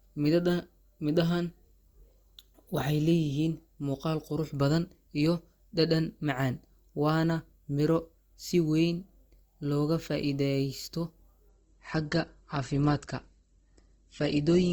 mirahan waxee leyihin muqal qurux badan iyo dadan macan wana miro si weyn loga faidhesto xaga cafimaadka faidoyiinka